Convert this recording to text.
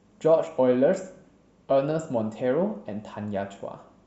George Oehlers Ernest Monteiro and Tanya Chua